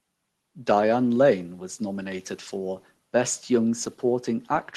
Diane Lane was nominated for "Best Young Supporting